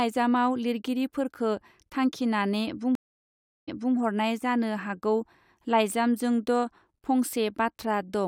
लाइजामआव लिरगिरिफोरखो थांखिनाने बुंहरनाय जानो हागौ लाइजामजोंद्ध फंसे बाथ्रा दं.